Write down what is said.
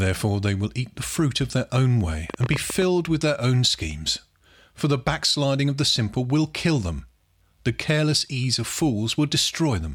Therefore, they will eat the fruit of their own way and be filled with their own schemes for the backsliding of the simple will kill them. The careless ease of fools will destroy them.